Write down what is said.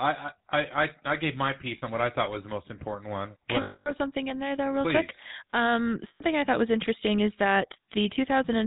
I, I, I, I gave my piece on what I thought was the most important one. What? Can something in there though, real Please. quick? Um, something I thought was interesting is that the 2006